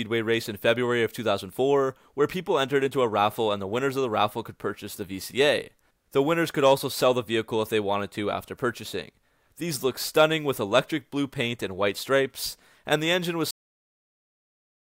Speedway race in February of 2004, where people entered into a raffle and the winners of the raffle could purchase the VCA. The winners could also sell the vehicle if they wanted to after purchasing. These look stunning with electric blue paint and white stripes, and the engine was